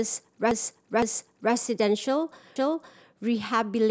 residential